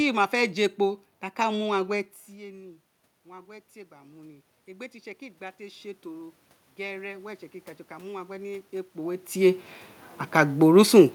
vi ma fe je ekpo a wa mu ukangue tie ni ubangue tie gba mu ni egbe ti itsekiri gba te se toro gere were itsekiri ka sebonkanmu wangue tie ni ino ekpo we o ka gba orusun